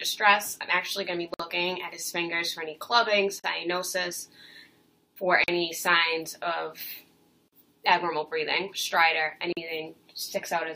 distress. I'm actually going to be looking at his fingers for any clubbing, cyanosis, for any signs of abnormal breathing, stridor, anything sticks out